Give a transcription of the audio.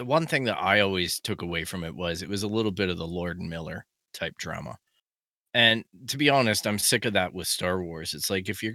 one thing that I always took away from it was it was a little bit of the Lord and Miller type drama. And to be honest, I'm sick of that with Star Wars. It's like if you're